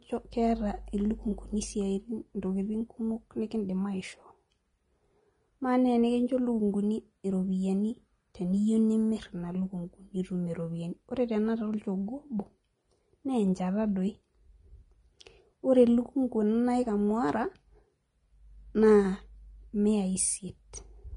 keeta ilukunkuni ntokitin kumok, nikidim aishoo. amaa naa tenikincho lukunkuni iropiyiani teniyieu nimir ilukunku pee itum iropiyiani. ore tenakata olchogoo obo naa enchata doi, ore elukunku ena naji kamuara na imiai isiet.